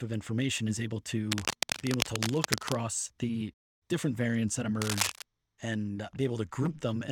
of information is able to be able to look across the different variants that emerge and be able to group them in